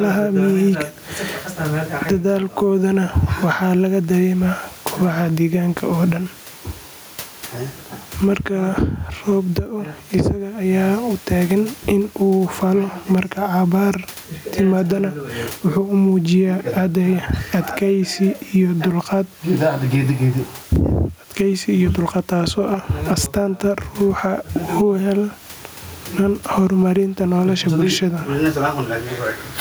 iyo horumarka; dadaalkooda waxaa laga dareemaa kobaca guud ee deegaanka. marka roob daa oo asaga aya u tagan in u faalo, Marka abaartu timaado, iyaga ayaa u taagan adkaysi iyo dulqaad, taasoo ah astaanta ruuxa ka shaqeeya dinaca horumarinta nolosha bulshada